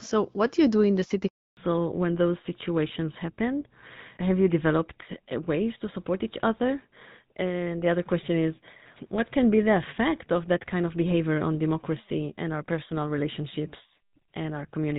so, what do you do in the city council when those situations happen? Have you developed eh, ways to support each other? And the other question is what can be the effect of that kind of behavior on democracy and our personal relationships and our